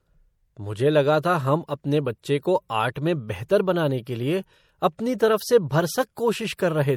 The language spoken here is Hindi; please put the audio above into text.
मुझे लगा था हम अपने बच्चे को आर्ट में बेहतर बनाने के लिए अपनी तरफ से भरसक कोशिश कर रहे